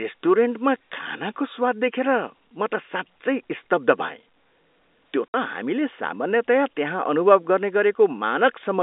रेस्टुरेन्टमा खानाको स्वाद देखेर म त साँच्चै स्तब्ध भएँ। त्यो त हामीले सामान्यतया त्यहाँ अनुभव गर्ने गरेको मानकसम्म